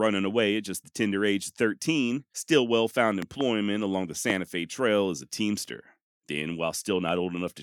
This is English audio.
running away at just the tender age of 13, Stilwell found employment along the Santa Fe Trail as a teamster. Then, while still not old enough to